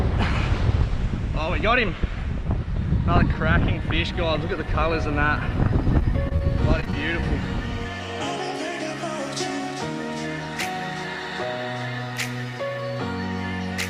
Oh, we got him. Another cracking fish, guys. Look at the colours in that. Bloody beautiful.